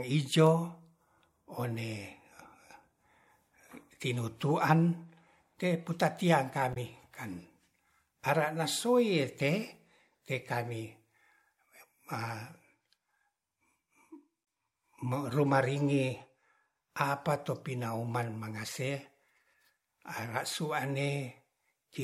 ijo one tinutuan te putatian kami kan ara nasui e te kami maruma ringi apato pinaoman mangase ara sua'ne